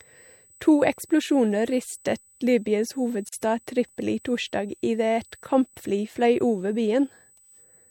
To eksplosjoner rystet Libyas hovedstad Tripoli torsdag idet et kampfly fløy over byen.